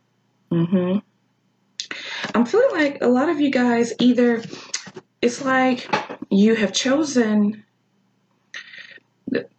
Mm-hmm. I'm feeling like a lot of you guys either it's like you have chosen